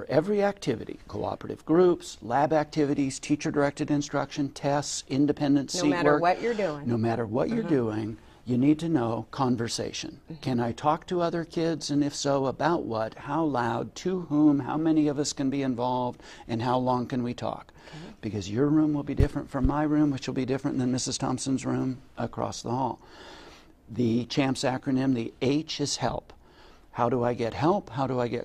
every activity, cooperative groups, lab activities, teacher-directed instruction, tests, independent no seat No matter what you're doing. No matter what uh -huh. you're mm-hmm. doing, you need to know conversation. Mm -hmm. Can I talk to other kids? And if so, about what? How loud? To whom? How many of us can be involved? And how long can we talk? Okay. Mm-hmm. Because your room will be different from my room, which will be different than Mrs. Thompson's room across the hall. The CHAMPS acronym, the H is help. How do I get help? How do I get